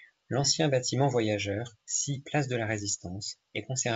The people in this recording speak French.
L'ancien bâtiment voyageurs, sis place de la Résistance, est conservé